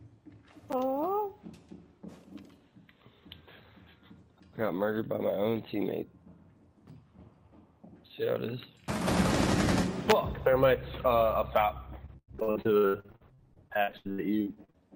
Oh. got murdered by my own teammate. See how it is? Fuck! Thermite's uh, up top, going to the hatches at you.